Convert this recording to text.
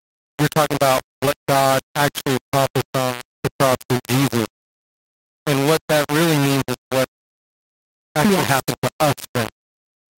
you're talking about what God actually accomplished on the cross through Jesus. And what that really means is what actually yes. happened to us then.